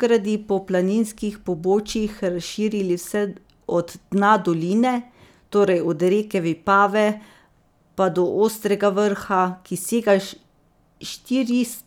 po planinskih pobočjih razširili vse od dna doline, torej od reke Vipave, pa do Ostrega vrha, ki sega štiristo